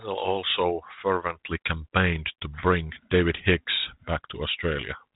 Nettle also fervently campaigned to bring David Hicks back to Australia.